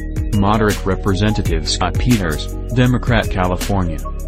Moderate Representative Scott Peters, Democrat California,